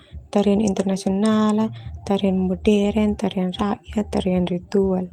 Tarian internasional, tarian modern, tarian ritual.